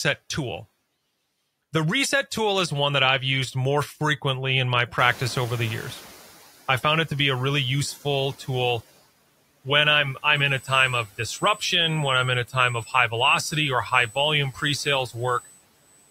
reset tool? The reset tool is one that I've used more frequently in my practice over the years. I found it to be a really useful tool when I'm I'm in a time of disruption, when I'm in a time of high velocity or high volume pre-sales work.